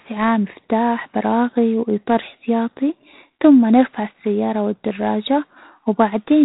رافعة، مفتاح ،براغي، وإطار احتياطي، ثم نرفع السيارة أو الدراجة، وبعدين